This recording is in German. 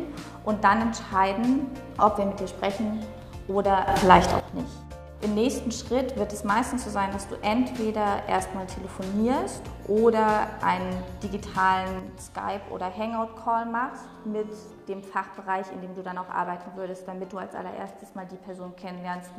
und dann entscheiden, ob wir mit dir sprechen oder vielleicht auch nicht. Im nächsten Schritt wird es meistens so sein, dass du entweder erstmal telefonierst oder einen digitalen Skype- oder Hangout-Call machst mit dem Fachbereich, in dem du dann auch arbeiten würdest, damit du als allererstes mal die Person kennenlernst,